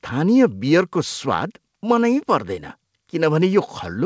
स्थानीय बियरको स्वाद मनै पर्दैन किनभने यो खल्लो